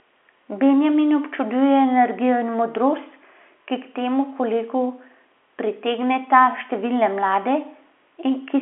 Benjamin občuduje energijo in modrost, ki k temu kolegu pritegneta številne mlade, ki